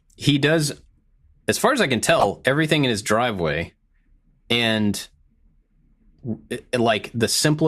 he does, as far as I can tell, everything in his driveway. And like the simplest